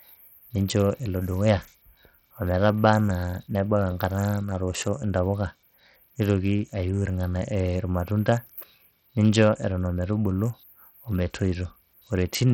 nincho elo dukuya ometaba anaa nebau enkata natoosho intapuka. nitoki aiu irmatunda. nincho eton ometubu ometoito ore tine